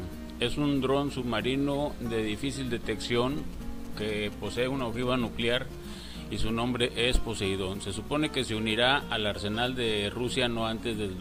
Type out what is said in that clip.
Es un dron submarino de difícil detección que posee una ojiva nuclear y su nombre es Poseidón. Se supone que se unirá al arsenal de Rusia no antes del,